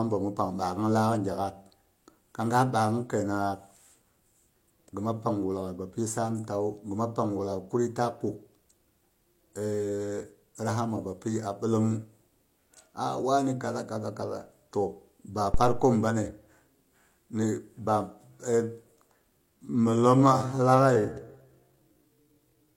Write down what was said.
bommu pang ɓaakn laak ni gyahas, kanga ɓaang kai naagh ghi mab pang gu laaghai bapi samlau, ghi mab panggu laaghai kuri ta kuk rahama bapi a ɓellimmu a wani kaza kaza kza to ba parkon bane ni ae mwimah laaghai